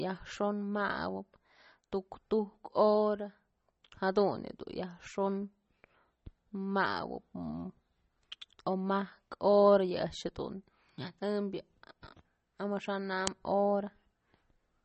yajxon mawëp tuktuk hora jadun yëdun yajxon mawëb o majk hora a'ax dun nyënëmbyë amaxa'am hora.